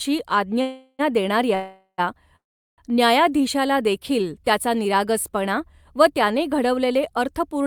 आज्ञा देणाऱ्या न्यायाधीशालादेखील त्याचा निरागसपणा व त्याने घडवलेले अर्थपूर्ण